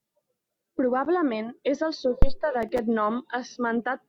Probablement és el sofista d'aquest nom esmentat